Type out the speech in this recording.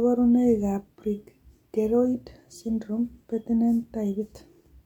kaborunoik ab pregeroid syndrome penttinen taipit?